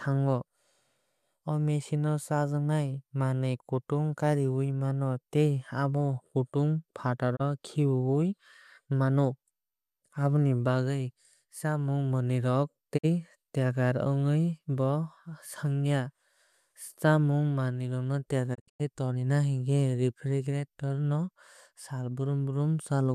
tongo. O machine chajaknai manwui kuntung kariui mano tei abo kutung no fataro khibwui mano. Aboni bagwui chamung manwui rok tei telkar ongo bo thangya. Chamung manwui no telkar khe tonina hinkhe refrigerator no sal brum brum